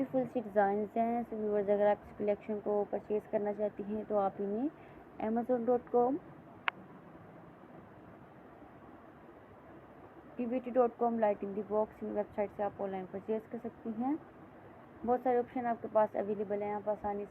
beautiful सी design हैं सो viewers अगर आप इस कलेक्शन को परचेज़ करना चाहती हैं तो आप इन्हें Amazon dot com T B T dot com light in the box in website से आप ऑनलाइन परचेज़ कर सकती हैं बहुत सारे ऑप्शन आपके पास अवेलेबल हैं आप आसानी